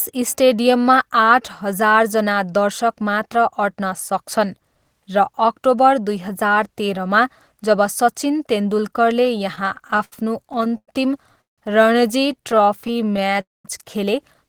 स्टेडियममा आठ हजारजना दर्शक मात्र अट्न सक्छन् र अक्टोबर दुई हजार तेह्रमा जब सचिन तेन्दुलकरले यहाँ आफ्नो अन्तिम रणजी ट्रफी म्याज खेले